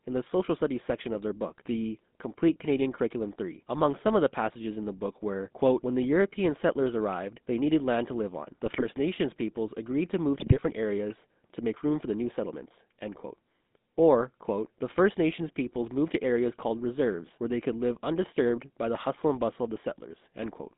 in the social studies section of their book, The Complete Canadian Curriculum 3. Among some of the passages in the book were, quote, when the European settlers arrived, they needed land to live on. The First Nations peoples agreed to move to different areas to make room for the new settlements, end quote. Or, quote, the First Nations peoples moved to areas called reserves, where they could live undisturbed by the hustle and bustle of the settlers, end quote.